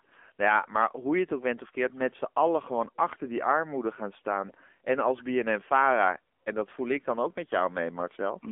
Nou ja, maar hoe je het ook went of keert, met z'n allen gewoon achter die armoede gaan staan. En als BNM-Vara, en dat voel ik dan ook met jou mee, Marcel.